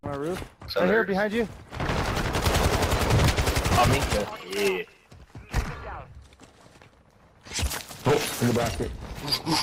My roof. right here, behind you. On me? Yeah. Oh, in the